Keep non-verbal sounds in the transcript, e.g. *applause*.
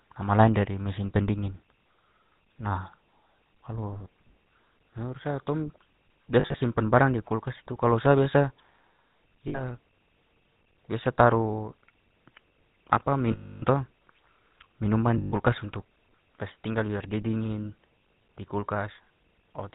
nama lain dari mesin pendingin. Nah, kalau menurut saya tong biasa simpan barang di kulkas itu kalau sa biasa *hesitation* biasa taruh *hesitation* to minuman kulkas untuk kasih tinggal biar dia dingin di kulkas. Kalau